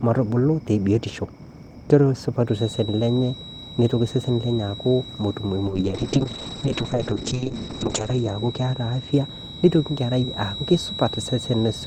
metubulu te biotisho , nesupatu osesen lenye, neitoki osesen lenye aaku metum imoyiaritin neitoki aitoki eata enkerai afya, neitoki enkerai aaku keisupat osesen neaku keaku enkerai keisupat osesen neisupat